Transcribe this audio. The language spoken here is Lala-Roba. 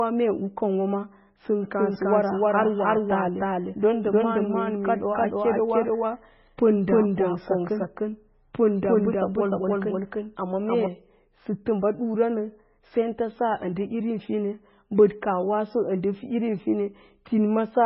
ma meen u kwang'wa don ndən káá sə wara har awo a taalə, don ndə ma'án mee kaɗoo a kerewa pənda kongsa kən, pənda mbəsa ɓolɓol kən amma mee-sə təmba ɗuranə sentasa ndə irin fine, bəd kaah waaso ndə irin fine, tinimasa